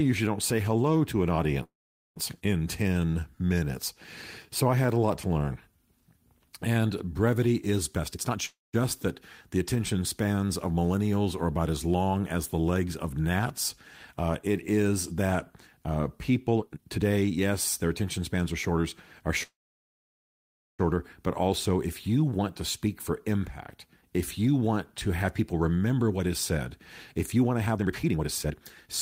usually don't say hello to an audience in 10 minutes. So I had a lot to learn. And brevity is best. It's not just that the attention spans of millennials are about as long as the legs of gnats. Uh, it is that uh, people today, yes, their attention spans are shorter, are shorter, but also if you want to speak for impact, if you want to have people remember what is said, if you want to have them repeating what is said,